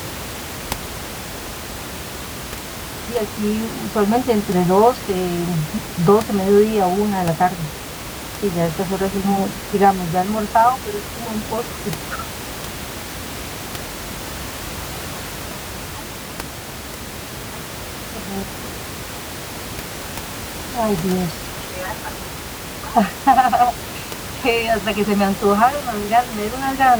y aquí usualmente entre 12, 12, mediodía, una de la tarde. Sí, ya a estas horas uno, digamos, ya ha almorzado, pero es como un postre. Exacto, Ay, Dios. Que hasta que se me antojaron las ganas, me dieron unas ganas